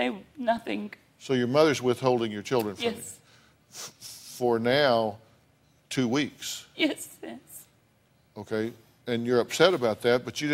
They, nothing. So your mother's withholding your children from yes. you F for now two weeks. Yes, yes. Okay, and you're upset about that, but you